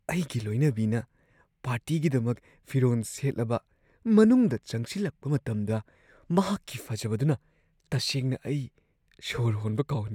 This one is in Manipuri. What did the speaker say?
ꯑꯩꯒꯤ ꯂꯣꯏꯅꯕꯤꯅ ꯄꯥꯔꯇꯤꯒꯤꯗꯃꯛ ꯐꯤꯔꯣꯟ ꯁꯦꯠꯂꯕ ꯃꯅꯨꯡꯗ ꯆꯪꯁꯤꯜꯂꯛꯄ ꯃꯇꯝꯗ, ꯃꯍꯥꯛꯀꯤ ꯐꯖꯕꯗꯨꯅ ꯇꯁꯦꯡꯅ ꯑꯩ ꯁꯣꯔ ꯍꯣꯟꯕ ꯀꯥꯎꯍꯟꯈꯤ꯫